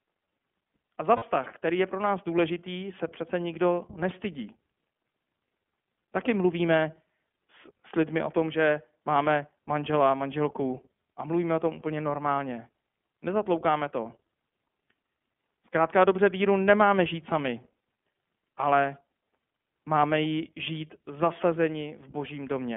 A za vztah, který je pro nás důležitý, se přece nikdo nestydí. Taky mluvíme s, s lidmi o tom, že máme manžela, manželku a mluvíme o tom úplně normálně. Nezatloukáme to. Zkrátka dobře, víru nemáme žít sami, ale máme ji žít zasazeni v božím domě.